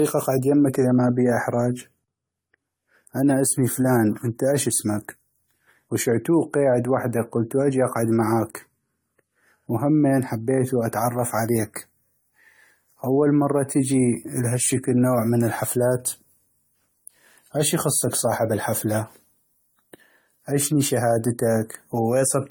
اقعد يمك اذا ما بيها احراج ، انا اسمي فلان انت اش اسمك غشعتوك قيعد وحدك قلتو اجي اقعد معاك وهمين حبيتو اتعرف عليك اول مره تجي لهالشكل نوع من الحفلات ، اش يخصك صاحب الحفلة ، اشني شهادتك و ويصب